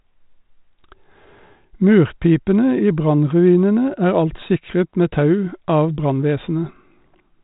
Murpipene i brannruinene er alt sikret med tau av brannvesenet.